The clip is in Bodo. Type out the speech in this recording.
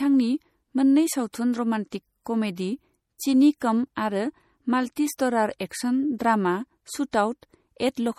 बिथांनि मोननै सावथुन र'मान्टिक कमेडी चिनी कम आरो multi starrer action drama shootout at